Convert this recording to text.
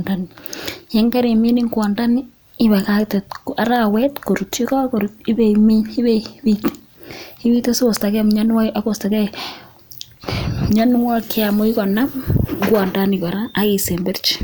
ye kerimin ingwandani ipakakte arawet koruut, ye kakoruut ipeimin, ipeipit, ipite sikoistokee mianwokik che kikonam ingwondani kora ak kisemberchi.